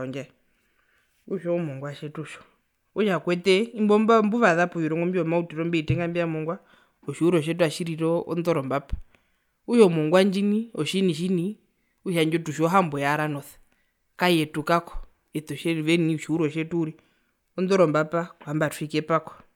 okutja oo mongua tjetu tjo, okutja kwete imba mbaza povirongo imbi vyomautiro mbi ovitenga mbi vyamongua otjihuro tjetu atjirire onderombapa okutja o mongua ndjini otjini tjini okutja ndjo tutja ohambo yaa aranosa kayetu kako ete oveni otjihuro tjetu onderombapa kuzambo atwii kepako.